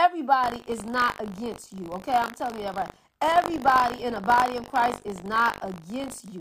everybody is not against you. Okay, I'm telling you that right. Everybody in a body of Christ is not against you.